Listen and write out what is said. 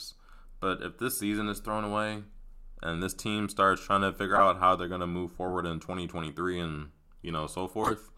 But if this season is thrown away, and this team starts trying to figure out how they're gonna move forward in 2023 and you know so forth,